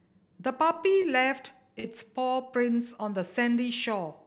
the puppy left its paw prints on the sandy shore